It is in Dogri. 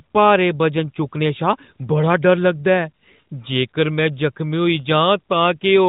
भारे बजन चुक्कने शा बड़ा डर लगदा ऐ। जेकर में जखमी होई जांऽ तां केह्